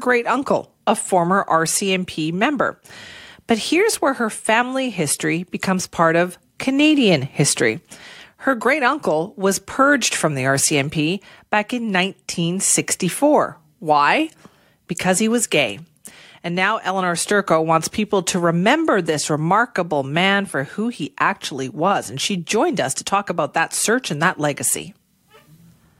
great uncle, a former RCMP member. But here's where her family history becomes part of Canadian history. Her great uncle was purged from the RCMP back in 1964. Why? Because he was gay. And now Elenore Sturko wants people to remember this remarkable man for who he actually was. And she joined us to talk about that search and that legacy.